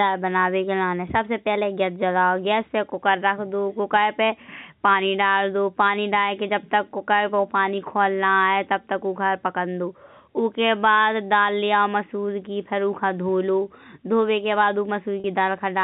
दार बनावे के लाने सबसे पहिले गैस जलाओ। गैस पे कुकर रख देओ कुकर पे पानी दार देओ। पानी दार के जब तक कुकर को पानी खौलना आए तब तक ओकर पकन देओ। ओके बाद दाल ले आओ मसूर की फिर ओकर धो लो। धोबे के बाद ओ मसूर की दार का